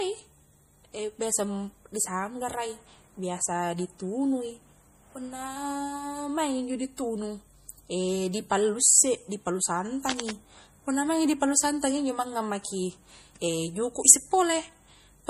biasa di sanggara i, biasa di tunui, punna maing injo di tunu, di pallu isse di pallu santangi, punna maingi di pallu santang, injo mangngang maki, juku' isse pole,